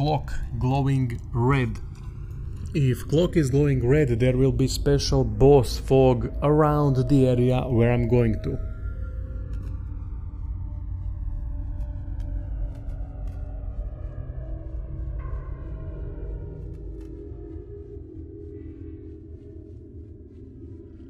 clock glowing red. If clock is glowing red, there will be special boss fog around the area where I'm going to.